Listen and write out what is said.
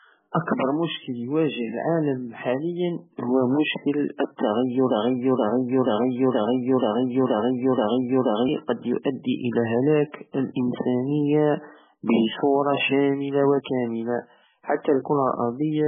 اكبر مشكل يولجه العام حاليا هو مشكل التغير قد يؤدي الى هلاك الانسانية بصورة شاملة وكاملة حتى الكرة الارضية